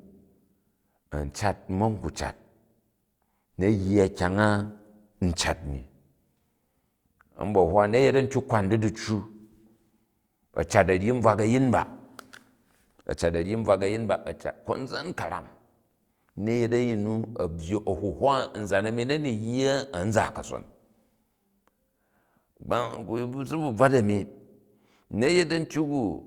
an cat n ma̱ ku cat, na̱ yya kyang a̱ n cat ni. A̱mba̱hwa, na̱ yet a̱ntyok kwai di diccu, a cat a̱ ryi bvak a̱yin ba, a̱ cat a̱ ryi bvak a̱yin ba. Konza a karam na̱ yet a̱yin nu a̱ byyi a huhwa anzan anri na̱ ni yya a̱n za kason si bvu bvat ami, na̱ yet a̱ntyok u,